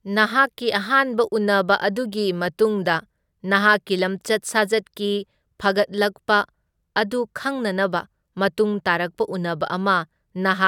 ꯅꯍꯥꯛꯀꯤ ꯑꯍꯥꯟꯕ ꯎꯅꯕ ꯑꯗꯨꯒꯤ ꯃꯇꯨꯡꯗ, ꯅꯍꯥꯛꯀꯤ ꯂꯝꯆꯠ ꯁꯥꯖꯠꯀꯤ ꯐꯒꯠꯂꯛꯄ ꯑꯗꯨ ꯈꯪꯅꯅꯕ ꯃꯇꯨꯡ ꯇꯥꯔꯛꯄ ꯎꯅꯕ ꯑꯃ